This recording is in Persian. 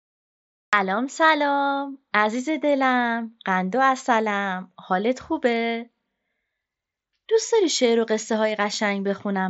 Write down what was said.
سلام سلام عزیز دلم قندو اصلم حالت خوبه؟ دوست داری شعر و قصه های قشنگ بخونم